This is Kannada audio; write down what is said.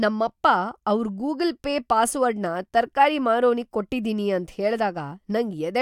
ನಮ್ಮಪ್ಪ ಅವ್ರ್ ಗೂಗಲ್ ಪೇ ಪಾಸ್‌ವರ್ಡ್‌ನ ತರ್ಕಾರಿ ಮಾರೋನಿಗ್ ಕೊಟ್ಟಿದೀನಿ ಅಂತ್‌ ಹೇಳ್ದಾಗ ನಂಗ್‌ ಎದೆ